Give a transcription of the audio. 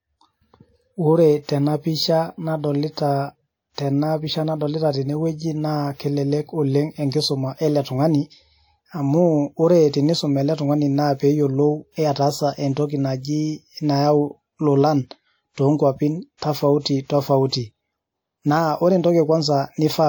Ore tenapisha nadolita tenewueji na kelelek oleng enkisuma eletunganu amu ore pisum eletungani na kelelek entoki nayau lolan tonkwapi tofauti ore entoki